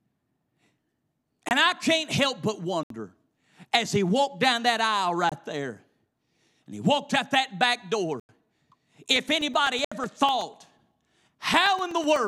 And I can't help but wonder as he walked down that aisle right there and he walked out that back door if anybody ever thought, how in the